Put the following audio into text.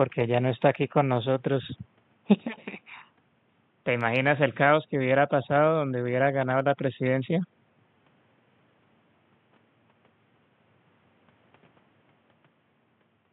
porque ya no está aquí con nosotros. ¿Te imaginas el caos que hubiera pasado donde hubiera ganado la presidencia?